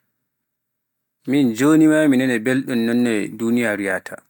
miin jooni maa e mi nanay belɗum non no duuniyaaru yahta.